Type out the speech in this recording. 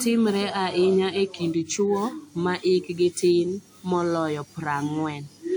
timre ahinya e kind chwo ma hikgi tin moloyo 40.